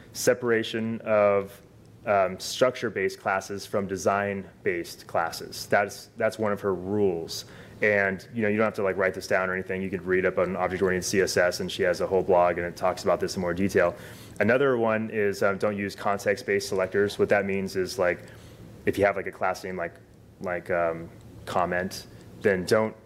separation of um, structure-based classes from design-based classes. That's that's one of her rules, and you know you don't have to like write this down or anything. You could read up on object-oriented CSS, and she has a whole blog and it talks about this in more detail. Another one is um, don't use context-based selectors. What that means is like if you have like a class name like like um, comment, then don't